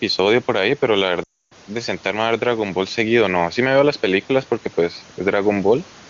episodio por ahí, pero la verdad de sentarme a ver Dragon Ball seguido, no, sí me veo las películas porque pues es Dragon Ball,